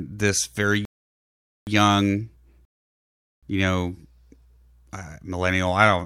this very young, you know, uh, millennial. I don't